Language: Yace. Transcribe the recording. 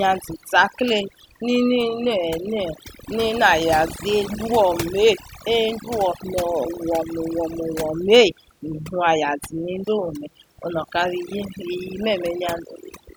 nian zi izaklei nini neyi neyi na ya zein duo mei einduo mu wo mu wonuei nung a ya zi nein do me on noor aka rii yi meme man iyi iyi